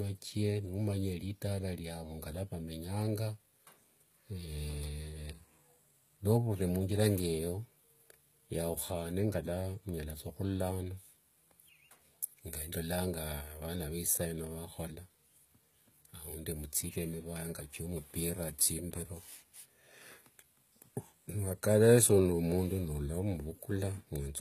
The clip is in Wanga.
chie numanyire ritala riavu ngalua vamenyanga novurire munjira ngeyo yaukhane ngalua munyala saa khurula ano ngandolanga vana vaisaino nivhakhola aundi muthire mivao nga chia mupira, tsimbiro niwakanasa nende mundu, nomukhukula mwanza